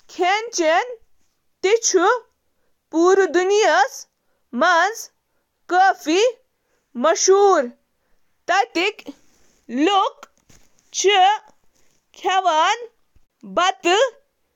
کھیٚنٕکۍ بٔڑۍ اہم حصہٕ یم عام طور پرٛیٚتھ کھیٚنس سۭتۍ کھیٚنہٕ چھ یوان تمن منٛز چھ توٚمُل، مختلف